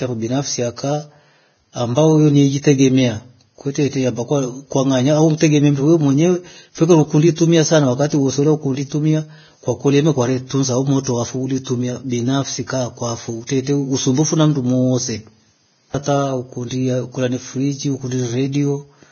yakaa binafsi ambayo yei jitegemea kwete iamba kwanganya kwete itegemea mndu we mwenyewe je kwakola ukundi itumia ukalola imekwale tusa moto wafo wetu mia kwa kwafo binafsi utate usumbufu na mndu mwoose hata uku friji ukundi redio